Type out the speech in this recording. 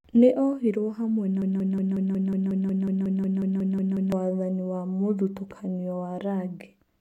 Nĩ- ohirwo hamwe na wathani wa mũthutũkanio wa rangi.